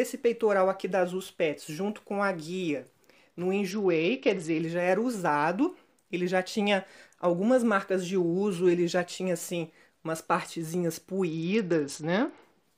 esse peitoral aqui da Azus Pets junto com a guia no Enjoei, quer dizer, ele já era usado, ele já tinha algumas marcas de uso, ele já tinha assim umas partezinhas puídas, né?